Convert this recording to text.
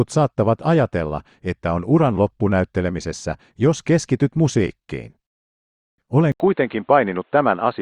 saattavat ajatella, että on uran loppunäyttelemisessä, jos keskityt musiikkiin. Olen kuitenkin paininut tämän asian